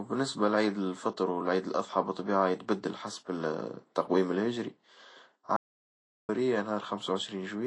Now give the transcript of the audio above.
لعيد الفطر وعيد الأضحى بالطبيعة يتبدل حسب التقويم الهجري عندنا الجمهورية نهار خمسة وعشرين